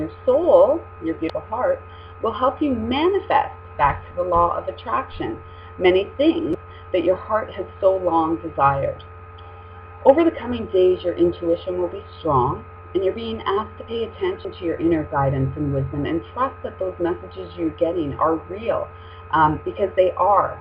your soul, your beautiful heart, will help you manifest back to the law of attraction many things that your heart has so long desired. Over the coming days, your intuition will be strong, and you're being asked to pay attention to your inner guidance and wisdom and trust that those messages you're getting are real um, because they are,